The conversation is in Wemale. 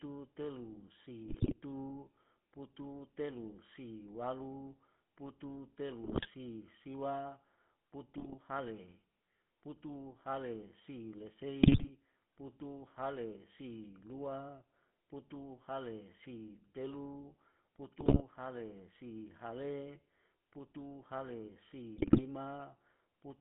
Putu telu si hitu, putu telu si walu, putu telu si siwa, putu hale, putu hale si lesei, putu hale si lua, putu hale si telu, putu hale si hale, putu hale si lima,